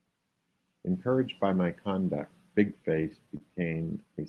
Encouraged by my conduct, Big-Face became a